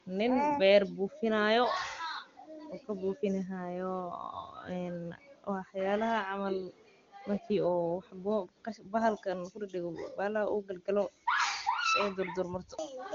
nin beer bufiinayo o kabufinahayo ee wax yalaaha camal marki o bahal u galo ama u kudagdaggo ee bahasha ee dur dur mato